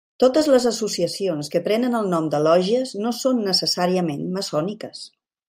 Totes les associacions que prenen el nom de lògies no són necessàriament maçòniques.